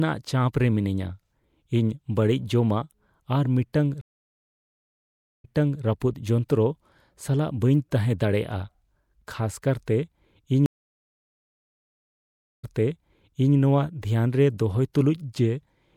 ᱪᱟᱯ ᱨᱮ ᱢᱤᱱᱟᱹᱧᱟ; ᱤᱧ ᱵᱟᱹᱲᱤᱡ ᱡᱚᱢᱟᱜ ᱟᱨ ᱢᱤᱫᱴᱟᱝ ᱨᱟᱹᱯᱩᱫ ᱡᱚᱱᱛᱨᱚ ᱥᱟᱞᱟᱜ ᱵᱟᱹᱧ ᱛᱟᱦᱮᱸ ᱫᱟᱲᱮᱭᱟᱜᱼᱟ, ᱠᱷᱟᱥ ᱠᱟᱨᱛᱮ ᱤᱧ ᱱᱚᱶᱟ ᱫᱷᱮᱭᱟᱱ ᱨᱮ ᱫᱚᱦᱚᱭ ᱛᱩᱞᱩᱡ ᱡᱮ